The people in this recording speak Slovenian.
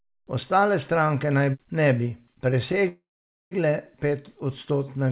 Ostale stranke naj ne bi presegle petodstotnega